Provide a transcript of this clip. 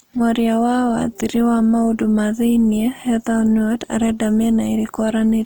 Mwaria wa wathiri ya maũndũ ma thĩinĩ Heather Nauert arenda mĩena ĩĩri kwaranĩria